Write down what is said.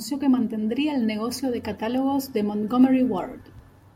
que mantendría el negocio de catálogos de Montgomery Ward.